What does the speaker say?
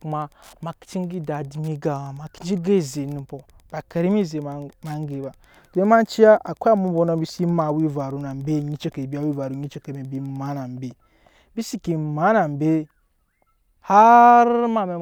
kuma ma ke cii go edadi eme egap ma. ema ke cii go eze onumpɔ ba karimi eze ma go ba don ma ciya akwai ambɔmbɔnɔ embi se maa awa evaru na mbe onyi ecokɔbi awa evaru mbi maa na mbe, mbi seke maa na mbe har em'amɛk